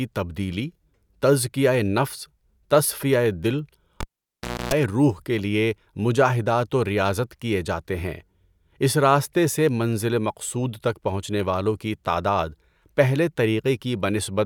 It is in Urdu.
تبدیلی، تزکیۂ نفس، تصفیہ دل روح کے لیے مجاہدات و ریاضت کیے جاتے ہیں اس راستے سے منزل مقصود تک پہنچنے والوں کی تعداد پہلے طریقہ کی بنسبت